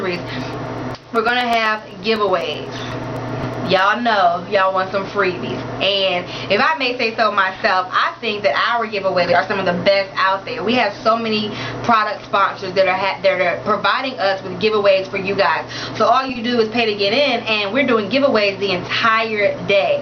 We're going to have giveaways y'all know y'all want some freebies. And if I may say so myself, I think that our giveaways are some of the best out there. We have so many product sponsors that are that are providing us with giveaways for you guys. So all you do is pay to get in, and we're doing giveaways the entire day.